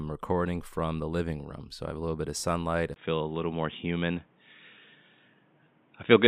recording from the living room, so I have a little bit of sunlight. I feel a little more human. I feel